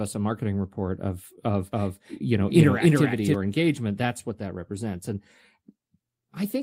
us a marketing report of of you know interactivity or engagement that's what that represents and I think